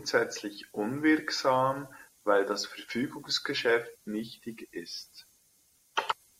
grundsätzlich unwirksam, weil das Verfügungsgeschäft nichtig ist.